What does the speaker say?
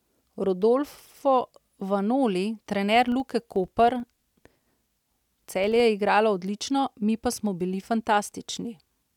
Rodolfo Vanoli, trener Luke Koper: 'Celje je igralo odlično, mi pa smo bili fantastični.